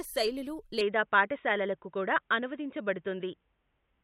శైలులు లేదా పాఠశాలలకు కూడా అనువదించబడుతుంది.